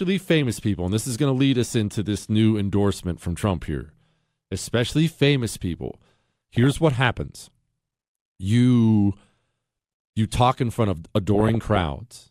famous people, and this is going to lead us into this new endorsement from Trump here, especially famous people. Here's what happens. You you talk in front of adoring crowds.